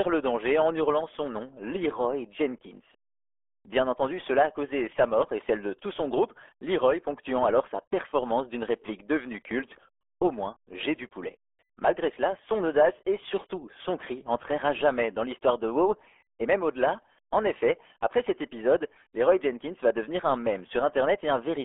le danger en hurlant son nom, Leroy Jenkins. Bien entendu, cela a causé sa mort et celle de tout son groupe, Leroy ponctuant alors sa performance d'une réplique devenue culte Au moins, j'ai du poulet. Malgré cela, son audace et surtout son cri entrera jamais dans l'histoire de WoW, et même au-delà. En effet, après cet épisode, Leroy Jenkins va devenir un mème sur Internet et un